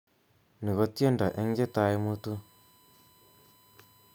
Ni ko tiendo eng chetai mutu